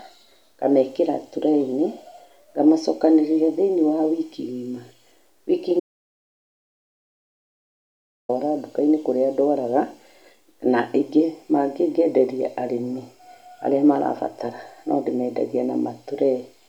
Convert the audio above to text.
ngamekĩra turee-inĩ. Ngamacokanĩrĩria thĩinĩ wa wiki ng'ima. Wiki ngatwara nduka-ini kũrĩa ndwaraga, na mangĩ ngenderia arĩmi arĩa marabatara no ndĩmendagaia na maturee.